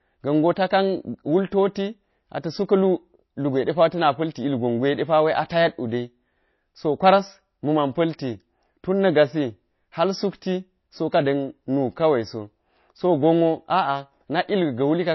Gango takan wul tofi, ata̱su ka̱lu lugwe depa̱ ta̱na̱ pa̱lti ilgwon gweɗepa̱wa̱ a ta̱na̱t uɗe. so gonwo a'a, nak illa wulika